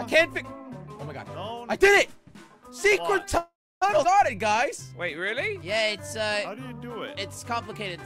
I can't fig. Oh my god. do I did it. Secret what? tunnels! got it, guys! Wait, really? Yeah, it's uh. How do you do it? It's complicated.